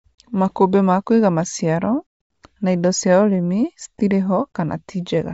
makũmbĩ ma kũiga maciaro, na indo cia ũrĩmi citirĩ ho kana ti njega.